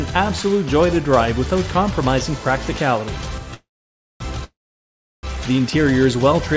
absolute joy to drive without compromising practicality. The interior is well